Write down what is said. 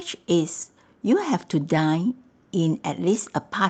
is you have to dine in at least A party